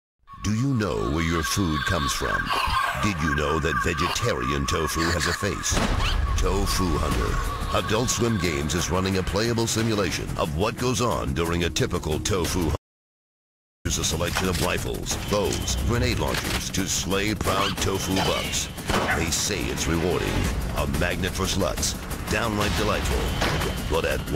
Do you know where your food comes from? Did you know that vegetarian tofu has a face? Tofu Hunter. Adult Swim Games is running a playable simulation of what goes on during a typical tofu hunt. use a selection of rifles, bows, grenade launchers to slay proud tofu bucks. They say it's rewarding, a magnet for sluts, downright delightful, but at